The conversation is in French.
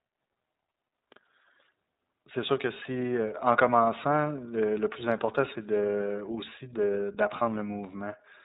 C'est sûr que si, euh, en commençant, le, le plus important, c'est de, aussi de- d'apprendre le mouvement.